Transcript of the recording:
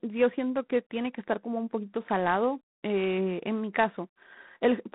yo siento que tiene que estar como un poquito salado eh, en mi caso. El, por